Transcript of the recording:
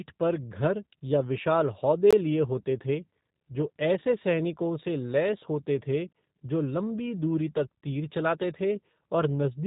पर घर या विशाल हौदे लिए होते थे, जो ऐसे सैनिकों से लैस होते थे, जो लंबी दूरी तक तीर चलाते थे और नज़दीक